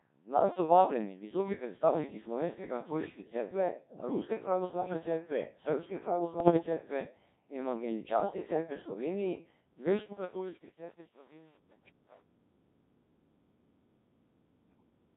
Nanj so vabljeni visoki predstavniki slovenske katoliške cerkve, ruske pravoslavne cerkve, srbske pravoslavne cerkve, evangeličanske cerkve v Sloveniji, grškokatoliške cerkve v Sloveniji ter predstavniki slovenske judovske in islamske skupnosti.